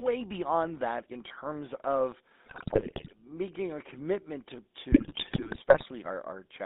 way beyond that in terms of uh, making a commitment to to to especially our, our